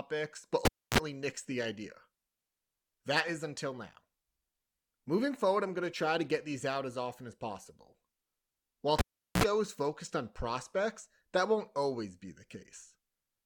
topics, but ultimately nixed the idea. That is until now. Moving forward, I'm going to try to get these out as often as possible. While show is focused on prospects, that won't always be the case.